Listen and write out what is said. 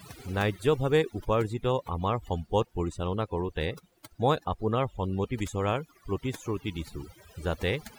ন্যায্যভাৱে উপাৰ্জিত আমাৰ সম্পদ পৰিচালনা কৰোঁতে, মই আপোনাৰ সন্মতি বিচৰাৰ প্ৰতিশ্ৰুতি দিছোঁ, যাতে